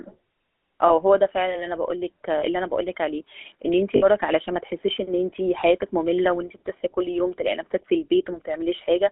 او هو ده فعلا اللي انا بقول لك اللي انا بقول لك عليه ان انت برك علشان ما تحسيش ان انت حياتك ممله وان انت بتصحي كل يوم تلاقي نفسك في البيت وما بتعمليش حاجه